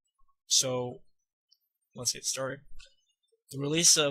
so let's get started. The release of